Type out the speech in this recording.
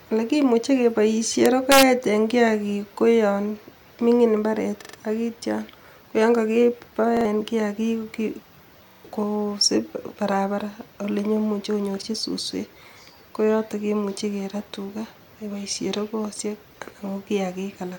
Olekimuje kepoishen rokoet en kiakikik ko yon mingin imbaret akitio yon kakibaen kiakik kosip csbarabaracs olekimuje konyorji suswek koyoton yemuje kerat tukaa keboishen rokoyoshek anan ko kiakik alak